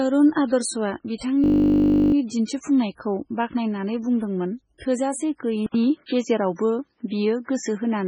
तरुण आदर्शआ बिथांनि दिन्थिफुंनायखौ बाखनायनानै बुंदोंमोन थोजासे गैयैनि गेजेरावबो, बियो गोसो होनानै नाजायो।